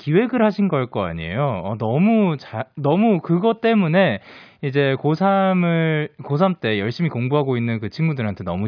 기획을 하신 걸 거 아니에요. 어, 너무 자, 너무 그것 때문에 이제 고3을, 고3 때 열심히 공부하고 있는 그 친구들한테 너무